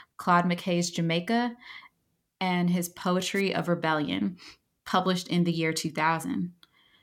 Claude McKay's Jamaica, and his Poetry of Rebellion, published in the year 2000.